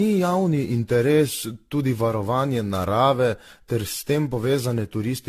ni javni interes tudi varovanje narave ter s tem povezane turistične